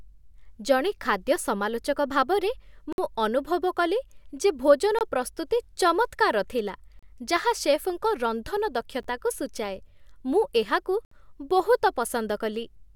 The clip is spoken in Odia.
ଜଣେ ଖାଦ୍ୟ ସମାଲୋଚକ ଭାବରେ, ମୁଁ ଅନୁଭବ କଲି ଯେ ଭୋଜନ ପ୍ରସ୍ତୁତି ଚମତ୍କାର ଥିଲା, ଯାହା ଶେଫ୍‌ଙ୍କ ରନ୍ଧନ ଦକ୍ଷତାକୁ ସୂଚାଏ ମୁଁ ଏହାକୁ ବହୁତ ପସନ୍ଦ କଲି।